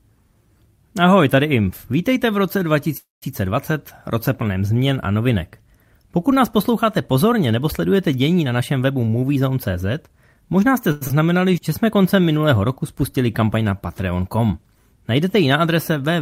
Ahoj, tady Imf. Vítejte v roce 2020, roce plném změn a novinek. Pokud nás posloucháte pozorně nebo sledujete dění na našem webu moviezone.cz, možná jste zaznamenali, že jsme koncem minulého roku spustili kampaň na patreon.com. Najdete ji na adrese